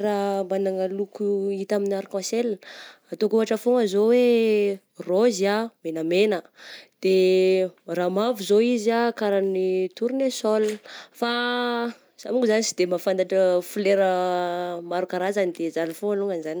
folera magnana loko hita amin'ny arc en ciel, ataoko ohatra foagna zao hoe rôzy ah megnamena, de raha mavo izao izy kara ny tournesol fa zah mo zany sy de mahafantatra folera maro karazany de zany fô alongany zany